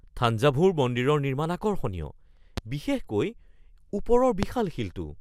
থাঞ্জাভুৰ মন্দিৰৰ নিৰ্মাণ আকৰ্ষণীয়, বিশেষকৈ ওপৰৰ বিশাল শিলটো।